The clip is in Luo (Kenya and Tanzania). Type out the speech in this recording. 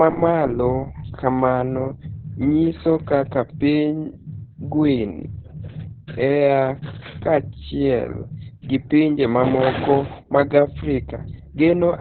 mamalo kamano niyiso kaka piniy Guini ea kaachiel gi pinije mamoko mag Afrika, geno